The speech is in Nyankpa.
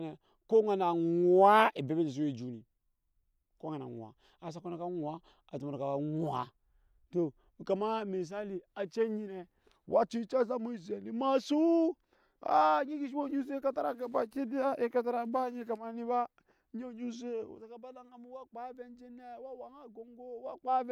ne ko oŋee na oŋwaa ebebe si we ejut ni ko oŋe na oŋwaa a sakɔ na ka ŋwaa acɛ mbɔ naka ŋwaa, to kama misali a ce nyi ne wa cii yuca samu eze ni eme asuu aa eni shi we ne eze ekatara gabakida ekarataba anyi kama eni ba eni we onyi oze sa ba ede aŋa mu wa kpaa avɛ enje ne wa waŋa agon-go wa kpaa avɛɛ